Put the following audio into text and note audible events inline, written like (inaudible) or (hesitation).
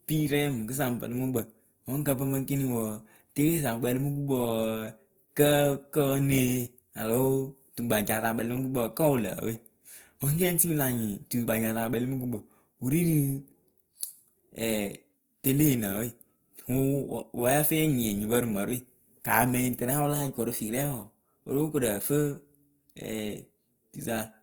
pirɛŋ pǝlɨ mǝkpǝŋ wǝ ŋ kǝŋ pɨmɨ ɨŋkinɨŋ wɔɔ telesa ŋ kpɛlɩ mɨ rɨ gukpǝ wɔɔ kǝ wǝ née yee aloo aloo tugbajasa wɨ kpɛlɩ mɨ rɨ gukpǝ wɔɔ kǝ wɨ lǝǝwe? wǝ ŋ tiŋwɨ la nyɩ tugbajasa wɨ kpɛlɩmɨ rɨ gukpǝ wɨ ri rɨ (hesitation) tele ŋ nǝǝwe wɨ wǝ yǝfɨyɩŋ nyɩŋ enyipǝ rɨ mǝrɨwe kaamɩ tɨrɛ ya wɨ láa jɔ rɨ firɛŋ wɔɔ o lóo korǝ fɨ (hesitation) tusa